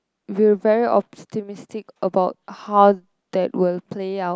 we'll very optimistic about how that will play out